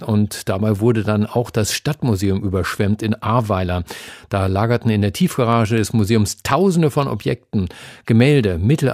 Und dabei wurde dann auch das Stadtmuseum überschwemmt in Ahrweiler. Da lagerten in der Tiefgarage des Museums Tausende von Objekten, Gemälde,